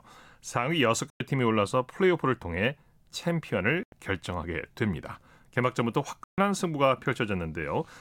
상위 6개 팀이 올라서 플레이오프를 통해 챔피언을 결정하게 됩니다. 개막전부터 화끈한 승부가 펼쳐졌는데요.